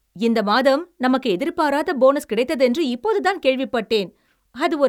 இந்த மாதம் நமக்கு எதிர்பாராத போனஸ் கிடைத்தென்று இப்போதுதான் கேள்விப்பட்டேன், அது